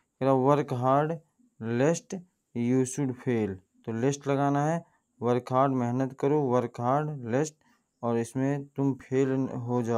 रहा work hard lest you should fail तो lest लगाना है वर्क हार्ड मेहनत करो वर्क हार्ड लेस्ट और इसमें तुम फेल हो